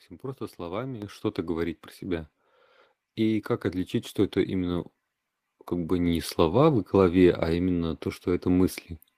Допустим, просто словами что-то говорить про себя. И как отличить, что это именно как бы не слова в голове, а именно то, что это мысли.